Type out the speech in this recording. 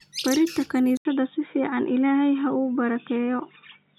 Berito kanisadha aad sifaa illahey uukubarakeyow.